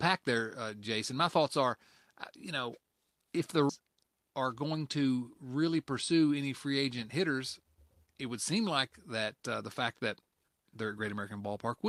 unpack there, uh, Jason. My thoughts are, uh, you know, if the Reds are going to really pursue any free agent hitters, it would seem like that uh, the fact that they're at Great American Ballpark